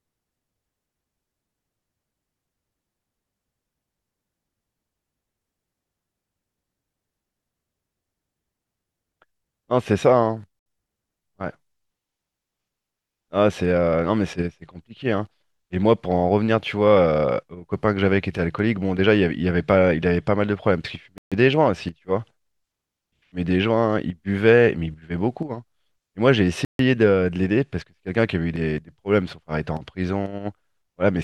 Non, c'est ça, hein. Ouais. Ah, c'est euh, non mais c'est c'est compliqué hein. Et moi pour en revenir tu vois euh, au copain que j'avais qui était alcoolique, bon déjà il y avait, il y avait pas il avait pas mal de problèmes parce qu'il fumait des joints aussi, tu vois. Il fumait des joints, il buvait, mais il buvait beaucoup hein. Et moi j'ai essayé de, de l'aider parce que c'est quelqu'un qui avait eu des, des problèmes, son frère était en prison, voilà, mais